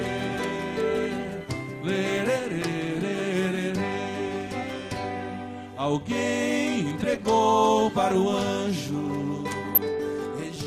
alguém entregou para o anjo.